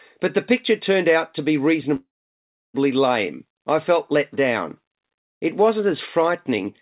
But the picture turned out to be reasonably lame. I felt let down. It wasn't as frightening